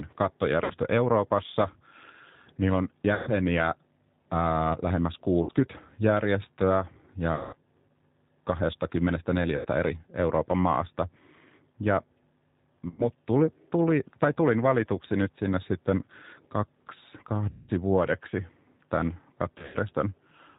kattojärjestö Euroopassa. Niillä on jäseniä ää, lähemmäs 60 järjestöä ja 24 eri Euroopan maasta. Ja mut tuli, tuli, tai tulin valituksi nyt sinne sitten kaksi, kahdeksi vuodeksi tämän kattojärjestön